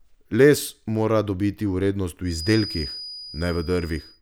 Les mora dobiti vrednost v izdelkih, ne v drvih!